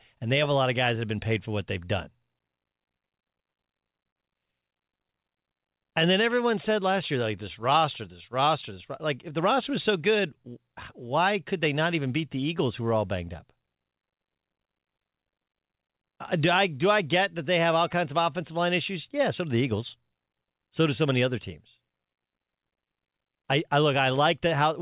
And they have a lot of guys that have been paid for what they've done. And then everyone said last year, like this roster, this roster, this ro-. like if the roster was so good, why could they not even beat the Eagles, who were all banged up? Uh, do I do I get that they have all kinds of offensive line issues? Yeah, so do the Eagles, so do so many other teams. I, I look, I liked that how